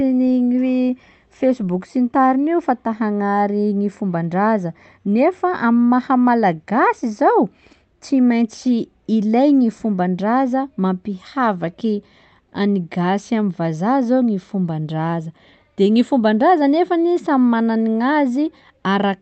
ny igny ry fesiboky sy ny tariny io fa ta hagnary gny fomban-draza nefa amy maha Malagasy zô tsy maintsy ilaigny gny fomban-draza mampihavaky agny gasy amy vazaha zô gny fomban-draza de gny fomban-draza nefany samy manany gny gnazy